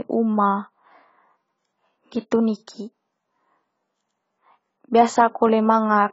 uma, nggitu niki. Biasa kole manga